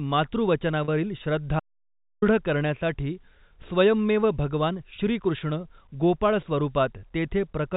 मातृवचनावरील श्रद्धा दृढ करण्यासाठी स्वयंमेव भगवान श्रीकृष्ण गोपाळ स्वरूपात तेथे प्रकट